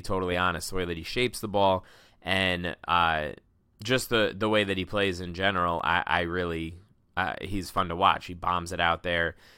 totally honest, the way that he shapes the ball and uh, just the the way that he plays in general, I, I really uh, he's fun to watch. He bombs it out there.